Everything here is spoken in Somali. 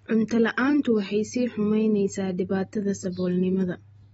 Cunto la'aantu waxay sii xumaynaysaa dhibaatada saboolnimada.